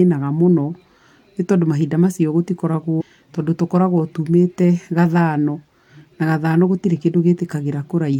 ithĩnaga mũno nĩtondũ mahinda macio gũtikoragũo tondũ tũkoragũo tumĩte gathano, na gathano gũtirĩ kĩndũ gĩtĩkagĩra kũraiha.